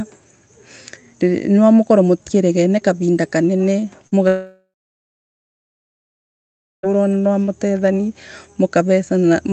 mukanyue na ukorwe mutirigania kavinda kanene, na mutethanie, mukavecana